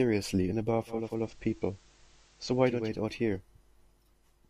seriously in a bar full of people, so why don't you wait out here?